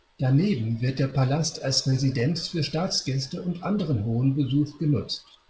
Daneben wird der Palast als Residenz für Staatsgäste und anderen hohen Besuch genutzt.